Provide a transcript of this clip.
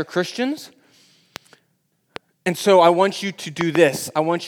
are Christians. And so I want you to do this. I want